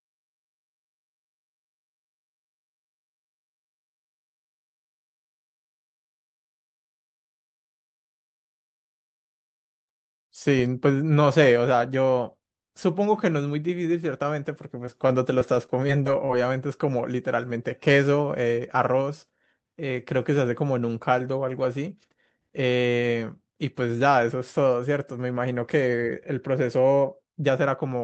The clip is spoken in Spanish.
Sí, pues no sé, o sea, yo supongo que no es muy difícil ciertamente, porque pues cuando te lo estás comiendo, obviamente es como literalmente queso, eh, arroz, eh, creo que se hace como en un caldo o algo así. eh, y pues ya, eso es todo, ¿cierto? Me imagino que el proceso ya será como